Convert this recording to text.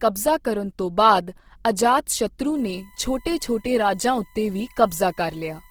ਕਬਜ਼ਾ ਕਰਨ ਤੋਂ ਬਾਅਦ ਅਜਾਤਸ਼ਤਰੂ ਨੇ ਛੋਟੇ ਛੋਟੇ ਰਾਜਾਂ ਉੱਤੇ ਵੀ ਕਬਜ਼ਾ ਕਰ ਲਿਆ।